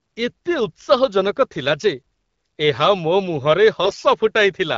ଏତେ ଉତ୍ସାହଜନକ ଥିଲା ଯେ ଏହା ମୋ ମୁହଁରେ ହସ ଫୁଟାଇଥିଲା